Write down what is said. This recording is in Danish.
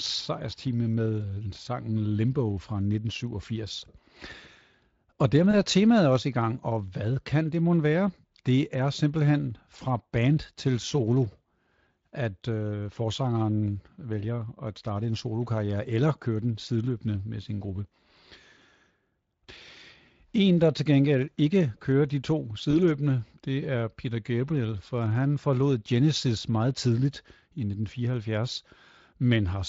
sejrstime med øh, sangen Limbo fra 1987. Og dermed er temaet også i gang, og hvad kan det måtte være? Det er simpelthen fra band til solo, at øh, forsangeren vælger at starte en solokarriere eller køre den sideløbende med sin gruppe. En, der til gengæld ikke kører de to sideløbende, det er Peter Gabriel, for han forlod Genesis meget tidligt i 1974, men har